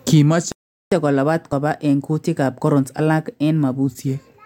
Kimaache kolabaat koba en kyutikaab corons alaak eng mabusyeek